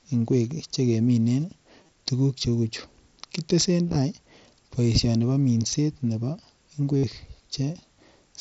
ingwek che keminen tukuk cheu chu, kitesentai boisioni bo minset nebo ingwek che